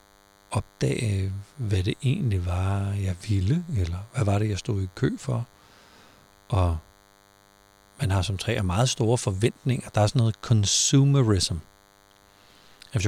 opdage, hvad det egentlig var, jeg ville, eller hvad var det, jeg stod i kø for. Og man har som træer meget store forventninger. Der er sådan noget consumerism. Hvis jeg